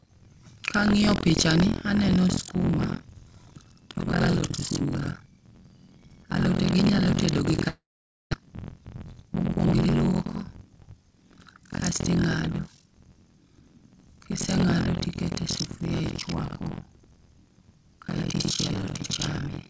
Kang'iyo picha ni aneno skuma, to gi alot osuga. Alote gi inyalo tedo gi Mokuongo iluoko, kasto ing'ado. Kiseng'ado tiketo e sufria ichwako, kaeto ichielo tichame.